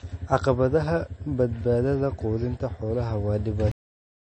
Caqabadaha badbaadada quudinta xoolaha waa dhibaato